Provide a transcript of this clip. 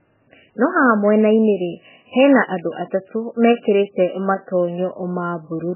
No haha mwena-inĩ rĩ, hena andũ atatũ mekĩrĩte matonyo ma mbururu,